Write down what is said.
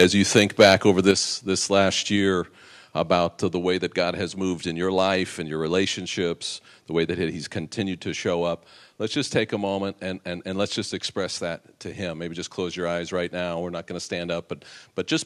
as you think back over this, this last year about the way that God has moved in your life and your relationships, the way that He's continued to show up? let's just take a moment and, and, and let's just express that to him maybe just close your eyes right now we're not going to stand up but, but just